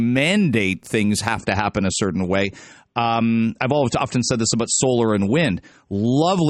mandate things have to happen a certain way, um, I've often said this about solar and wind. Lovely